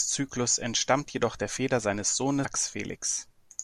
Zyklus entstammt jedoch der Feder seines Sohnes Max Felix.